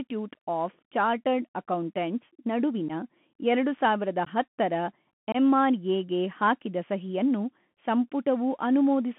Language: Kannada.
ಇನ್ಸ್ಟಿಟ್ಯೂಟ್ ಆಫ್ ಚಾರ್ಟೆಡ್ ಅಕೌಂಟೆಂಟ್ಸ್ ನಡುವಿನ ಎರಡು ಸಾವಿರದ ಹತ್ತರ ಎಂ.ಆರ್.ಎ ಗೆ ಹಾಕಿದ ಸಹಿಯನ್ನು ಸಂಪುಟವೂ ಅನುಮೋಧಿಸುತ್ತದೆ.